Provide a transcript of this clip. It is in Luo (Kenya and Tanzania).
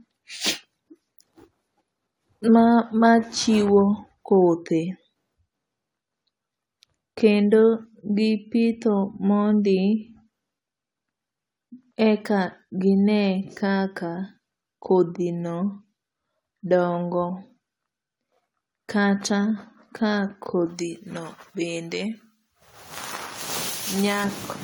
ma chiwo kothe. Kendo gipitho mondi eka gine kaka kodhi no dongo kata ka kodhi no bende nyak